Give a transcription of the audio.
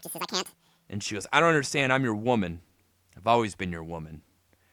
just says, "I can't." And she goes, "I don't understand. I'm your woman. I've always been your woman.